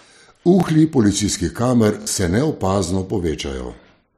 Uhlji policijskih kamer se neopazno povečajo.